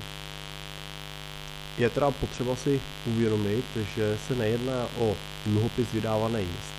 Je teda potřeba si uvědomit, že se nejedná o dluhopis vydávaný